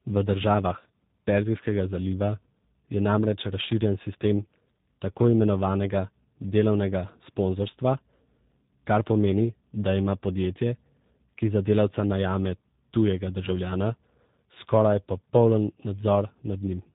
V državah Perzijskega zaliva je namreč razširjen sistem takoimenovanega delovnega sponzorstva, kar pomeni, da ima podjetje, ki za delavca najame tujega državljana, skoraj popoln nadzor nad njim.